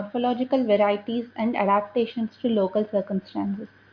morphological varieties and adaptations to local circumstances.